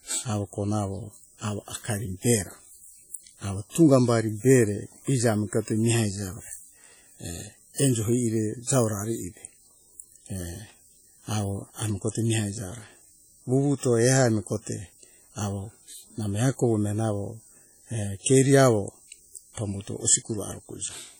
awo ko nawo awo akari bera awo tungabari be re iji amiketo mihai jawora err endo hoire jawora ari ire err awo amu kote mihai jawora wuwuto ehami kote awo name hako menawo err keri awo pambuto hose kuro arukusa